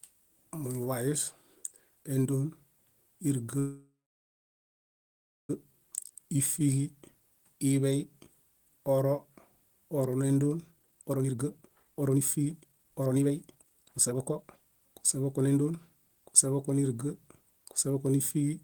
Muḃayus, éndon, íriga, ífiiġi iḃey, oro; oro néndon, oro níriga, oro nífiġi, oro niḃey, kuseḃoko, kuseḃoko néndon, kuseḃoko níriga, kuseḃoko nífiġi,